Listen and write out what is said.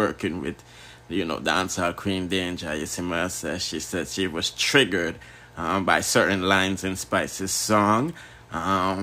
working with, you know, the Queen Danger Isimas. she said she was triggered um, by certain lines in Spice's song. Um,